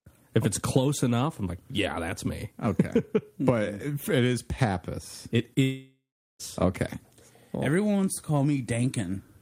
If it's close enough, I'm like, yeah, that's me. Okay, but it is papas. It papas. Okay, Everyone wants to call me Dankin.